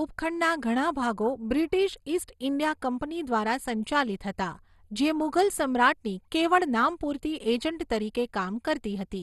ઉપખંડના ઘણા ભાગો British East India Company દ્વારા સંચાલિત હતા, જે મુઘલ સમ્રાટની કેવળ નામ પૂરતી એજન્ટ તરીકે કામ કરતી હતી.